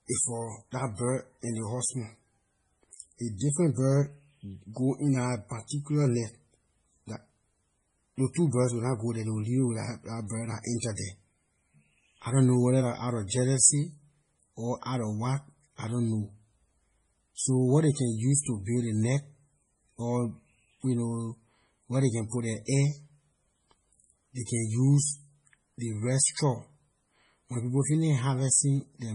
aay for dah bird and ley husband if different bird go in dah particular net dah those two birds will not go there they will leave it with dah bird dah entered there I don't know whether dah out of jealousy or out of what I don't know, so what ley can use to build their net or you know where they can put their egg they can use the rice strunk, when ley people finish harvesting their